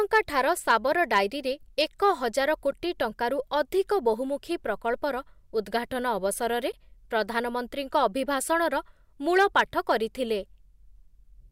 ସାବରକାଂଠାର ସାବର ଡାଏରୀରେ ଏକ ହଜାର କୋଟି ଟଙ୍କାରୁ ଅଧିକ ବହୁମୁଖୀ ପ୍ରକଳ୍ପର ଉଦ୍‌ଘାଟନ ଅବସରରେ, ପ୍ରଧାନମନ୍ତ୍ରୀଙ୍କ ଅଭିଭାଷଣର ମୂଳପାଠ କରିଥିଲେ ।